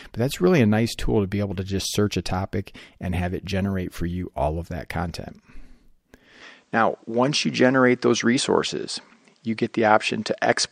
But that's really a nice tool to be able to just search a topic and have it generate for you all of that content. Now, once you generate those resources, you get the option to export